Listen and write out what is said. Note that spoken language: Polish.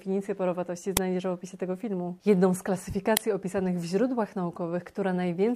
definicję porowatości znajdziesz w opisie tego filmu. Jedną z klasyfikacji opisanych w źródłach naukowych, która najwięcej